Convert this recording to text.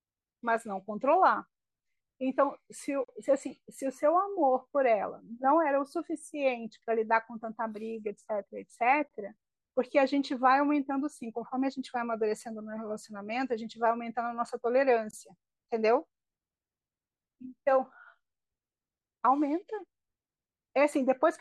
mas não controlar. Então, se, se, assim, se o seu amor por ela não era o suficiente para lidar com tanta briga, etc, etc, porque a gente vai aumentando sim, conforme a gente vai amadurecendo no relacionamento, a gente vai aumentando a nossa tolerância, entendeu? Então, aumenta. É assim, depois